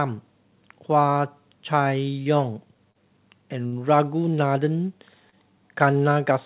Tham Hua Chai Yong and Ragunathar Kanagasuntheram